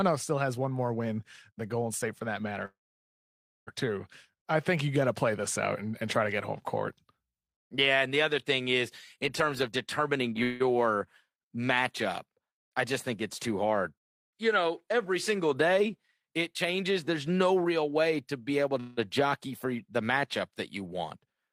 still has one more win than Golden State for that matter, too. I think you got to play this out and, and try to get home court. Yeah. And the other thing is, in terms of determining your matchup. I just think it's too hard. You know, every single day it changes. There's no real way to be able to jockey for the matchup that you want